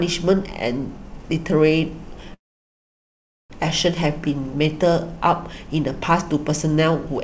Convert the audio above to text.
punishments and deterrent action have been meted out in the past to personnel who